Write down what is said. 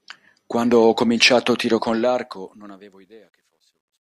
Quando ho cominciato tiro con l'arco, non avevo idea che fosse uno